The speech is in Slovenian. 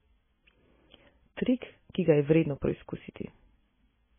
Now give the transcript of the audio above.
Trik, ki ga je vredno preizkusiti.